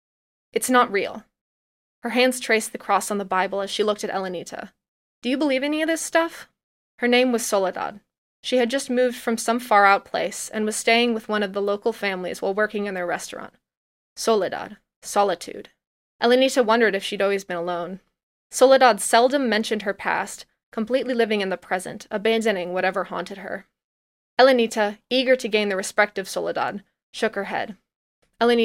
It's not real. Her hands traced the cross on the Bible as she looked at Elenita. Do you believe any of this stuff? Her name was Soledad. She had just moved from some far out place and was staying with one of the local families while working in their restaurant. Soledad, solitude. Elenita wondered if she'd always been alone. Soledad seldom mentioned her past, completely living in the present, abandoning whatever haunted her. Elenita, eager to gain the respect of Soledad, shook her head. Elenita